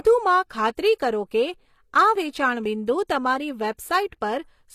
વધુમાં, ખાતરી કરો કે આ વેચાણ બિંદુ તમારી વેબસાઇટ પર